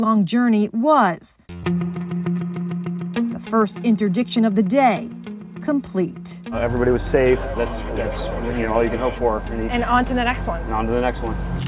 long journey was. The first interdiction of the day complete. everybody was safe. That's that's you know all you can hope for. And, and on to the next one. And on to the next one.